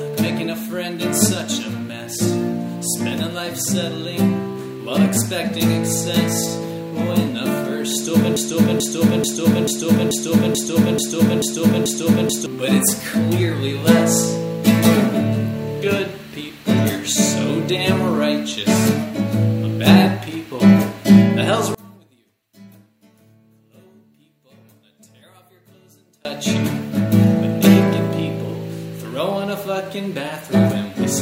making a friend in such a mess. Spending a life settling while expecting excess. When I first opened but it's clearly less. Good people, you're so damn righteous. But bad people, the hell's wrong with you? Clothed people, wanna tear off your clothes and touch you fucking bathroom and we